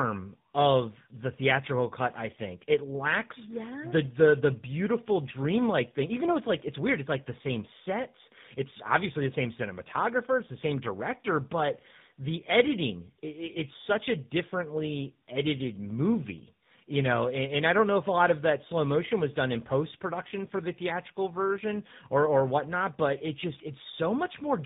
of the theatrical cut i think it lacks yeah. the the the beautiful dreamlike thing even though it's like it's weird it's like the same sets it's obviously the same cinematographer it's the same director but the editing it, it's such a differently edited movie you know and, and, i don't know if a lot of that slow motion was done in post production for the theatrical version or or whatnot but it just it's so much more